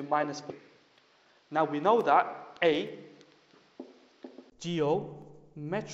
minus 4 Now we know that a geometric